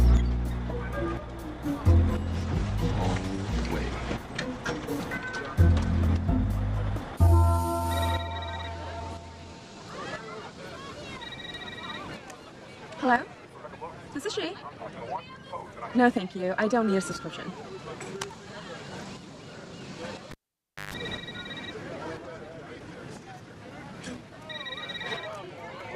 No, thank you. I don't need a subscription.